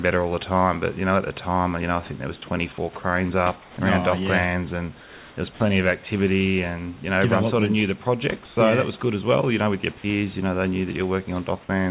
better all the time. But you know, at the time, you know, I think there was 24 cranes up around oh, Docklands, yeah. and there was plenty of activity and, you know, everyone sort of knew the project. So yeah. that was good as well, you know, with your peers, you know, they knew that you're working on Docklands